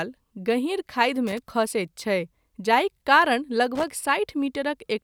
गहीर खाधिमे खसैत छै जाहिक कारण लगभग साठि मीटरक